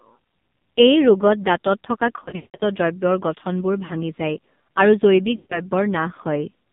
এই ৰোগত দাঁতত থকা খনিজাত দ্ৰৱ্যৰ গঠনবোৰ ভাঙি যায় আৰু জৈৱিক দ্ৰব্যৰ নাশ হয়